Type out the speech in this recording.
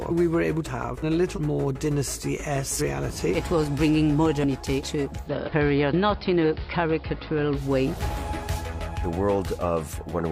We were able to have a little more dynasty-esque reality. It was bringing modernity to the period, not in a caricatural way. The world of Wonder